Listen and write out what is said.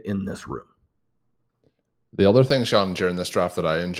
in this room. The other thing, Shawn, during this draft that I